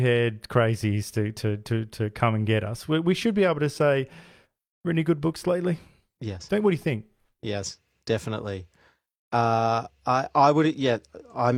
haired crazies to, to, to, to come and get us, we, we should be able to say, read any good books lately? Yes. Don't, what do you think? Yes, definitely. Uh, I, I would, yeah, I'm,